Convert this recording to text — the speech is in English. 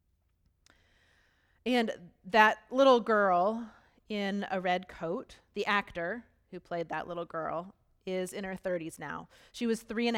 And that little girl in a red coat, the actor, who played that little girl, is in her 30s now. She was three and